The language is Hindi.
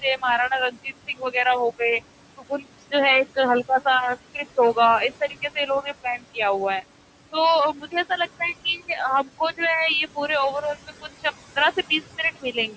महाराणा रंजीत सिंह वगैरह हो गए तो उन जो है एक हल्का सा स्क्रिप्ट होगा इस तरीके से ये लोगों ने प्लान किया हुआ है तो मुझे ऐसा लगता है कि हमको जो है ये पूरे ओवरऑल में कुछ पंद्रह से बीस मिनट मिलेंगे